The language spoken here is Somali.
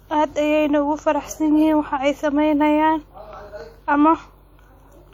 aad ayaynah ufaraxsanyihin, waxay sameynayan ama